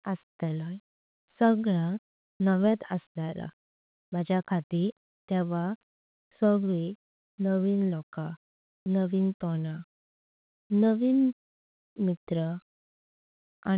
असतलय सगळा नेवेत असलाला माझ्या खातीर तेव्हा। नवीन लोक नवी मित्र